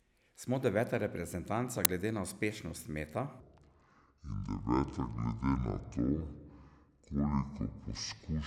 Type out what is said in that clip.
Smo deveta reprezentanca glede na uspešnost meta in deveta glede na to, koliko poskušamo